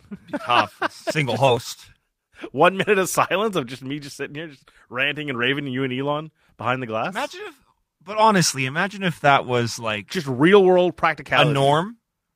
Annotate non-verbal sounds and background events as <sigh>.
tough. Single <laughs> host. <laughs> one minute of silence of just me just sitting here just ranting and raving to you and Elon behind the glass. Imagine if, but honestly, imagine if that was like just real world practicality, a norm.